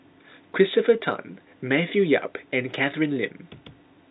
Christopher Tan Matthew Yap and Catherine Lim